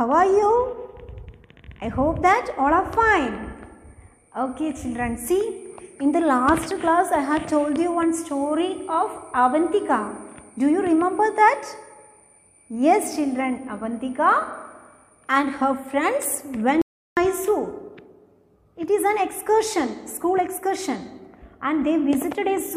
are you? I hope that all are fine. Okay, children, see, in the last class I had told you one story of Avantika. Do you remember that? Yes, children, Avantika and her friends went Mysore. It is an excursion, school excursion, and they visited a